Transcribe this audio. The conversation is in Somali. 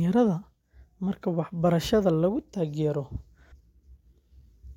dhalinyarada marka waxbarashada lagu taageero